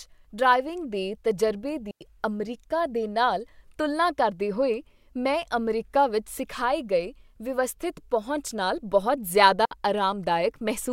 driving ਦੇ ਤਜ਼ਰਬੇ ਦੀ ਅਮਰੀਕਾ ਦੇ ਨਾਲ ਤੁਲਨਾ ਕਰਦੇ ਹੋਏ, ਮੈਂ ਅਮਰੀਕਾ ਵਿੱਚ ਸਿਖਾਏ ਗਏ ਵਿਵਸਥਿਤ ਪਹੁੰਚ ਨਾਲ ਬਹੁਤ ਜ਼ਿਆਦਾ ਆਰਾਮਦਾਇਕ ਮਹਿਸੂਸ